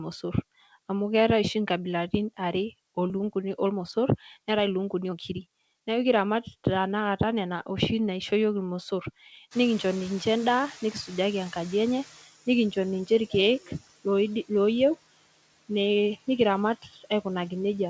irmosor amu keetai oshi nkabilatin are oo ilukung'uni ormosor neetai lukung'uni oo nkirik. Neeku kiramat tenakata nena oshi naisho iyiok irmosor, nekinjo ninje endaa, nekisujaki enkaji enye, nekinjo ninje irkeek loidi looyeu nee nekiramat aikunaki neija